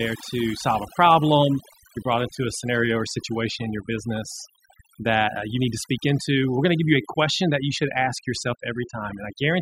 there to solve a problem, you're brought into a scenario or situation in your business that uh, you need to speak into. We're going to give you a question that you should ask yourself every time. And I guarantee